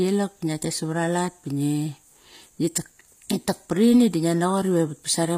tilak ba ngia tet savar alat, ngi tak parini di ngia naqori va vas areng